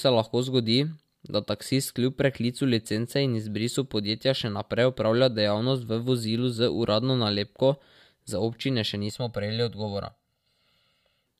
se lahko zgodi, da taksist kljub preklicu licence in izbrisu podjetja še naprej opravlja dejavnost v vozilu z uradno nalepko, z občine še nismo prejeli odgovora.